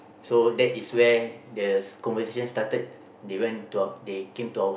so that is where the conversation started they went to our they came to our